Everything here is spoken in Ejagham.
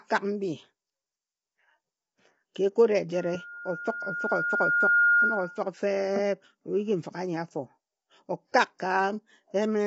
kak mbi ka ekoria ejire, ofiek. Ofiek, ofiek, ofiek, onog ofiek feeb, oyighi nfiek anyi afo okak ka em